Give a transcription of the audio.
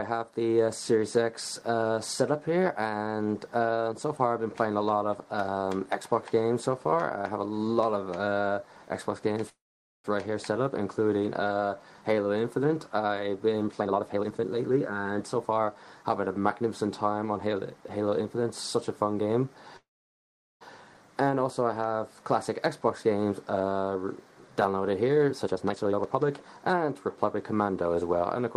have the uh, Series X uh, set up here, and uh, so far I've been playing a lot of um, Xbox games so far. I have a lot of uh, Xbox games right here set up, including uh, Halo Infinite. I've been playing a lot of Halo Infinite lately, and so far having a magnificent time on Halo, Halo Infinite. Such a fun game. And also I have classic Xbox games uh, downloaded here, such as Knights of the Old Republic and Republic Commando as well. And of